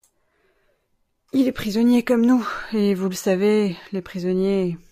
Il est prisonnier comme nous, et, vous le savez, les prisonniers…